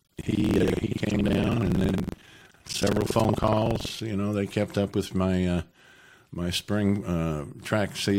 he uh, he came down, and then several phone calls. You know, they kept up with my uh, my spring uh, track